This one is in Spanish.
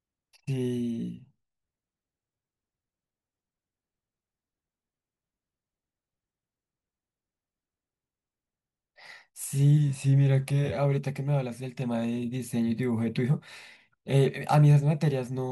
Sí. Sí, sí, mira que ahorita que me hablas del tema de diseño y dibujo de tu hijo, eh, a mí esas materias no,